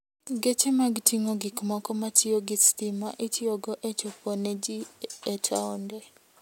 Geche mag ting'o gik moko matiyo gi stima itiyogo e chopo ne ji e taonde.